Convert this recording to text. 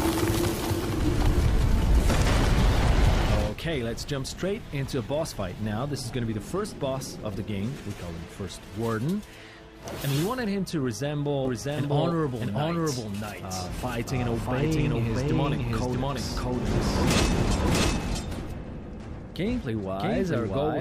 Okay, let's jump straight into a boss fight now. This is going to be the first boss of the game. We call him First Warden. And we wanted him to resemble an honorable knight, uh, fighting and obeying his demonic codex. Gameplay-wise, our goal was